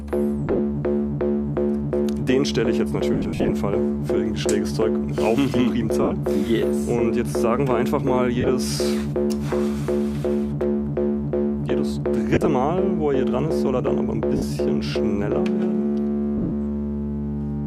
Den stelle ich jetzt natürlich auf jeden Fall für irgendwie schräges Zeug auf die Primzahl. Yes. Und jetzt sagen wir einfach mal jedes jedes dritte Mal, wo er hier dran ist, soll er dann aber ein bisschen schneller werden.